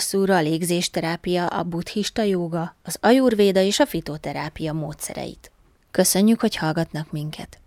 a légzésterápia, a buddhista joga, az ajurvéda és a fitoterápia módszereit. Köszönjük, hogy hallgatnak minket!